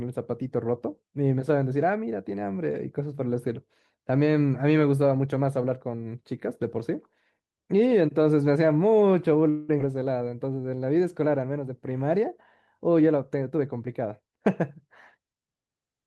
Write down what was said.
el zapatito roto y me saben decir, ah, mira, tiene hambre y cosas por el estilo. También a mí me gustaba mucho más hablar con chicas de por sí. Y entonces me hacían mucho bullying por ese lado. Entonces, en la vida escolar, al menos de primaria, uh, yo la te- tuve complicada.